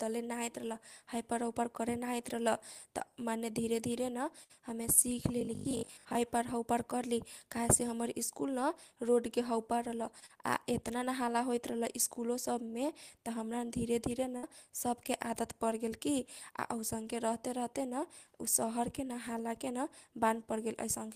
बदले ना आइत रहल है पार औइ पार करे ना आइत रलह। त माने धिरे धिरे न हमे सिख लेली की है पार औइ पार करली। काहे से हमर स्कूल न रोड के हौ पार रहल आ येतना हाला होइ त रहल स्कूल लो सब मे त हमरा न धिरे धीरे न सब के आदत पर गेल की। आ औसनके रहते रहते न उ सहर केन हाला केन बान पर गेल अइसनके